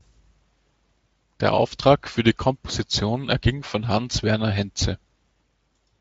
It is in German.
Der Auftrag für die Komposition erging von Hans Werner Henze.